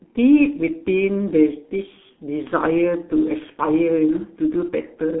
deep within there's this desire to aspire you know to do better